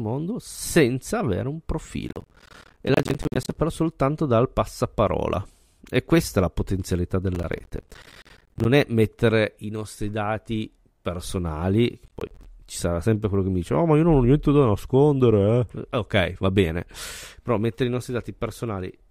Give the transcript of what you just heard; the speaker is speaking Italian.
mondo senza avere un profilo e la gente veniva a sapere soltanto dal passaparola. E questa è la potenzialità della rete. Non è mettere i nostri dati personali, poi ci sarà sempre quello che mi dice: Oh, ma io non ho niente da nascondere. Eh. eh ok, va bene. Però mettere i nostri dati personali